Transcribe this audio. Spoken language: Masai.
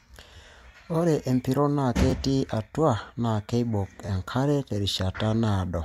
Ore empiron naa ketii atua naa keibok enkare terishata naado.